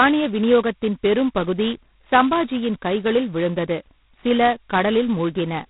தானிய விநியோகத்தின் பெரும்பகுதி சம்பாஜியின் கைகளில் விழுந்தது, சில கடலில் மூழ்கின.